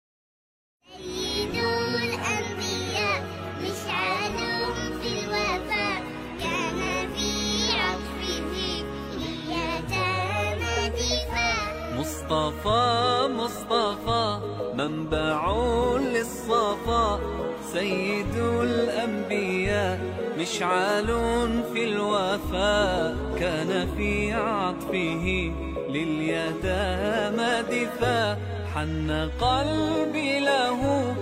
مصطفى مصطفى منبع للصفا سيد الأنبياء مشعال في الوفاء كان في عطفه لليتامى دفاع حن قلبي له